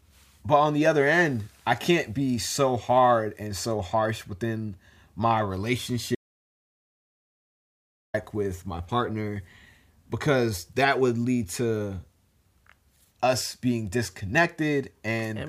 but on the other end, I can't be so hard and so harsh within my relationships interact with my partner because that would lead to us being disconnected and, and